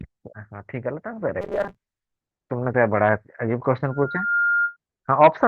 हाथी गलत आंसर है यार तुमने तो यार बड़ा अजीब क्वेश्चन पूछा हाँ ऑप्शन